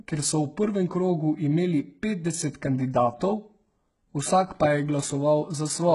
ker so v prvem krogu imeli petdeset kandidatov, vsak pa je glasoval za